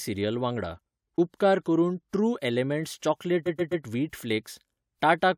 serial वांगडा, उपकार करून true elements chocolate wheat flakes, Tata